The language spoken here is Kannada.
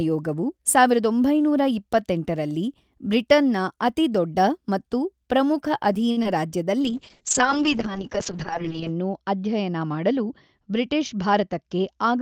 ಆಯೋಗವು ಸಾವಿರದ ಒಂಬೈನೂರ ಇಪ್ಪತ್ತೆಂಟರಲ್ಲಿ ಬ್ರಿಟನ್‌ನ ಅತಿದೊಡ್ಡ ಮತ್ತು ಪ್ರಮುಖ ಅಧೀನ ರಾಜ್ಯದಲ್ಲಿ ಸಾಂವಿಧಾನಿಕ ಸುಧಾರಣೆಯನ್ನು ಅಧ್ಯಯನ ಮಾಡಲು ಬ್ರಿಟಿಷ್ ಭಾರತಕ್ಕೆ